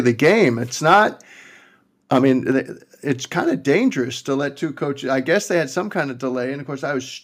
the game. It's not. I mean, it's kind of dangerous to let two coaches. I guess they had some kind of delay, and of course, I was